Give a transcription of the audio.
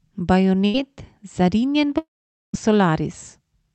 Bajonet, zarinjen v solaris.